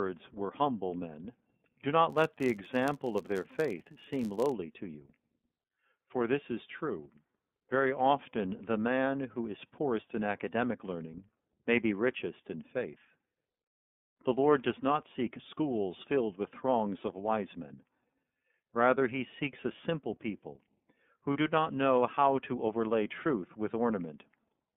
were humble men, do not let the example of their faith seem lowly to you. For this is true. Very often the man who is poorest in academic learning may be richest in faith. The Lord does not seek schools filled with throngs of wise men. Rather, he seeks a simple people who do not know how to overlay truth with ornament,